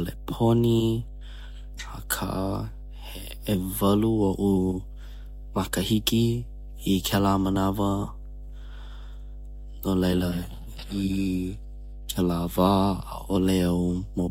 Kaleponi akā he ʻewalu oʻu makana i ka hele ana i laila no laila ʻaʻole au